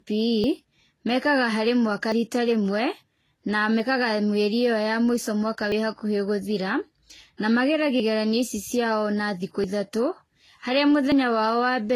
mekaga harĩ mwaka rita rĩmwe, na mekaga mĩeri ĩyo ya mũico mwaka wĩ hakuhĩ gũthira, na mageragio igeranio ici ciao na thikũ ithatũ. Harĩa mũthenya wao wa